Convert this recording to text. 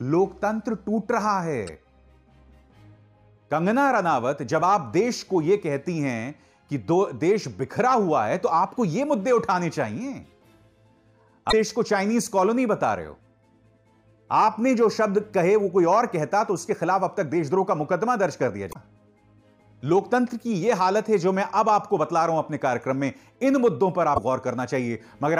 लोकतंत्र टूट रहा है कंगना रनावत जब आप देश को यह कहती हैं कि दो देश बिखरा हुआ है तो आपको यह मुद्दे उठाने चाहिए देश को चाइनीज कॉलोनी बता रहे हो आपने जो शब्द कहे वो कोई और कहता तो उसके खिलाफ अब तक देशद्रोह का मुकदमा दर्ज कर दिया लोकतंत्र की यह हालत है जो मैं अब आपको बतला रहा हूं अपने कार्यक्रम में इन मुद्दों पर आपको गौर करना चाहिए मगर